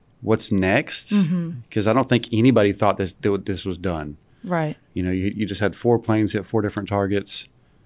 what's next because mm-hmm. I don't think anybody thought this this was done. Right. You know, you, you just had four planes hit four different targets,